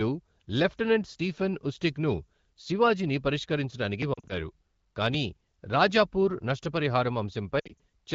lieutenant Stephen ఉస్టిక్ను శివాజీని పరిష్కరించటానికి పంపారు, కాని రాజాపూర్ నష్టపరిహారం అంశంపై